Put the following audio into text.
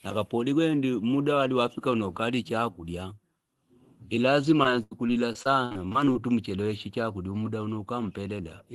kapoli kwene ngu muda wali wafika wiza akalya ichakulya ilazima aanze kulila sana maana utumchelewesha ichakula umdaunoukampelea